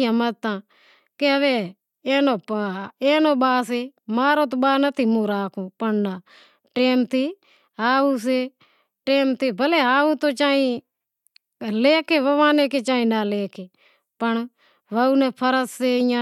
ہمزتا کہ ہوے کہ اینو با سے ماں رو تو با نتھی موں راکھوں پنڑ ناں، ٹیم تھی ہائو سے ٹیم تھیں بھلیں ہائو بھلیں وہوئاں نیں لیکھے چاں ناں لیکھے پنڑ وہو نی فرض سے ایئاں